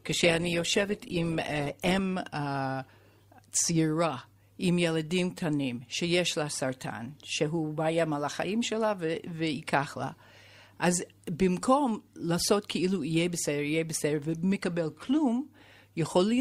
כשאני יושבת עם uh, אם uh, צעירה, עם ילדים קטנים, שיש לה סרטן, שהוא מאיים על החיים שלה ו- וייקח לה, אז במקום לעשות כאילו יהיה בסדר, יהיה בסדר, ומקבל כלום, יכולים